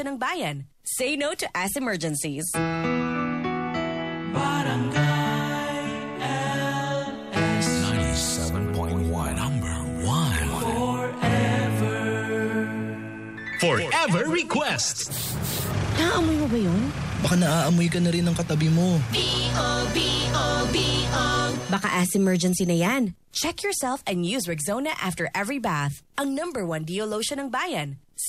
ng bayan. Say no to ass emergencies. Barangay LS 97.1 number 1 Forever Forever Request Naamoy mo ba yun? Baka naaamoy ka na rin ng katabi mo. B-O-B-O-B-O Baka as emergency na yan. Check yourself and use Rexona after every bath. Ang number one deo lotion ng bayan.